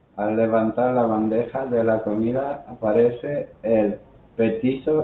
Al levantar la bandeja de la comida aparece el petiso